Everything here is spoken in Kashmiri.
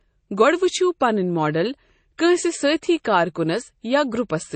گۄڈٕ وٕچھو پنٕنۍ ماڈل کٲنٛسہِ سٲتھی کارکُنَس یا گروپَس